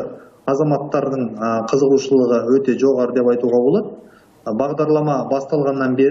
азаматтардың қызығушылығы өте жоғары деп айтуға болады э, бағдарлама басталғаннан бері